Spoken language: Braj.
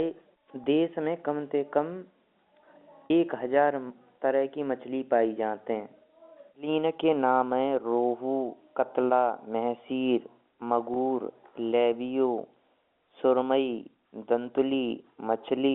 देश में कम ते कम एक हजार तरह की मछली पाई जात है। इनके नाम हैं रोहु, कतला, महसिर, मगर, लेब्बियो, सुरमई, दांतुली, मछली,